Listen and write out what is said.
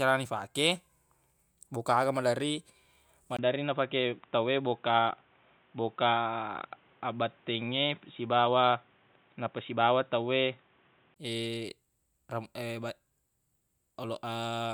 carana ifake boka aga maderri maderri na fake tawwe boka- boka abbattengnge sibawa napasibawa tawwe